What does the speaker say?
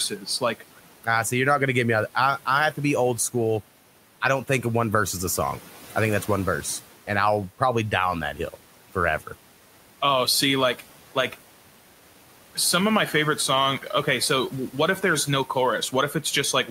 verses? Like, ah, so you're not going to give me, a, I, I have to be old school. I don't think one verse is a song. I think that's one verse, and I'll probably down that hill forever. Oh, see, like, like some of my favorite song okay so what if there's no chorus what if it's just like